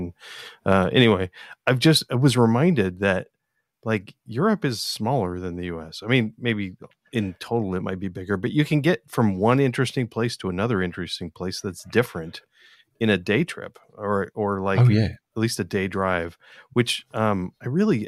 And uh, anyway, I've just I was reminded that like Europe is smaller than the US. I mean, maybe in total it might be bigger, but you can get from one interesting place to another interesting place that's different in a day trip or or oh, like oh, yeah. at least a day drive, which um I really